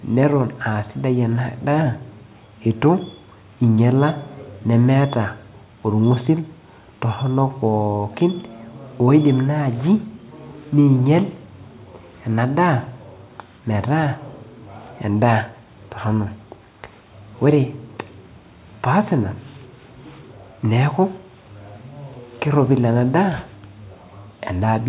naton aa sidai enadaa nemeeta orngusil toronok pookin oidim nai nimgel metaa endaa toronok ore peas ina neaku kebioto